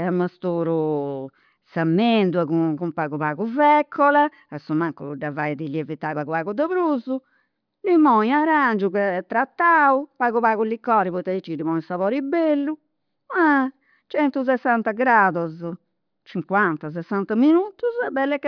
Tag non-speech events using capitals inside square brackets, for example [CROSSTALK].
amesturu sa mendula cu pagu pagu fecola, asumancus ddas fait lievitai pagu pagu de prus, limoni arangiu tratau, pagu pagu licuori aici ddi ponni sabori bellu [HESITATION] centusessant gradus, cincuanta sessanta minutus e bell'e che